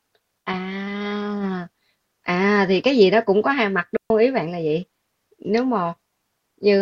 à à thì cái gì đó cũng có hai mặt đúng không ý bạn là vậy nếu mà như